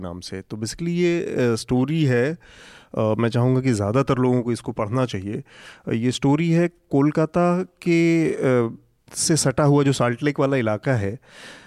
नाम से तो बेसिकली ये स्टोरी है मैं चाहूँगा कि ज़्यादातर लोगों को इसको पढ़ना चाहिए ये स्टोरी है कोलकाता के से सटा हुआ जो साल्ट लेक वाला इलाका है